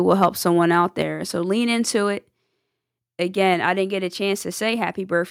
will help someone out there. So lean into it again, I didn't get a chance to say happy birthday